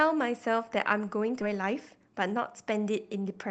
myself that I'm going life but not spend it in